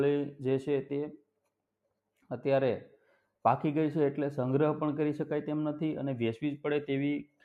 જે છે તે અત્યારે પાકી ગઈ છે એટલે સંગ્રહ પણ કરી શકાય તેમ નથી અને વેચવી જ પડે તેવી